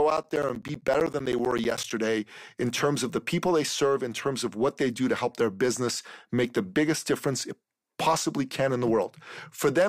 out there and be better than they were yesterday in terms of the people they serve, in terms of what they do to help their business make the biggest difference it possibly can in the world. For them